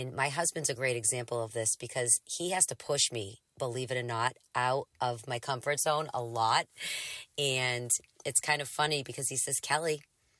And my husband's a great example of this because he has to push me, believe it or not, out of my comfort zone a lot. And it's kind of funny because he says, Kelley,